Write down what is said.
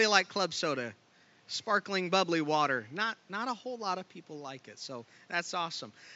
like club soda? Sparkling bubbly water. Not not a whole lot of people like it, so that's awesome.